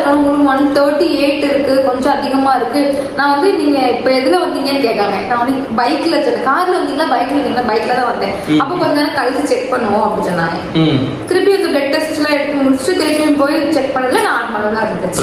இருக்கணும் உங்களுக்கு one thirty eight இருக்கு கொஞ்சம் அதிகமா இருக்கு நான் வந்து நீங்க இப்ப எதுல வந்தீங்கன்னு கேட்காங்க நான் வந்து பைக்ல சொன்னேன் கார்ல வந்தீங்கன்னா பைக்ல வந்தீங்கன்னா பைக்ல தான் வந்தேன் அப்ப கொஞ்ச நேரம் கழிச்சு செக் பண்ணுவோம் அப்படின்னு சொன்னாங்க திருப்பி அந்த பிளட் டெஸ்ட்லாம் எடுத்து முடிச்சுட்டு திருப்பியும் போய் செக் பண்ணல நார்மலாக தான் இருந்துச்சு